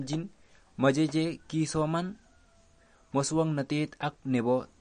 mache che kisomane muswog'natet ak nepo